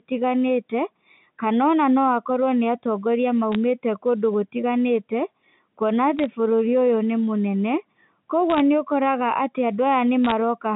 rĩtiganĩte kana ona no akorwo nĩ atongoria maumĩte kũndũ gũtiganĩte kuona atĩ bũrũri ũyũ nĩ mũnene. Koguo nĩũkoraga atĩ andũ aya nĩmaroka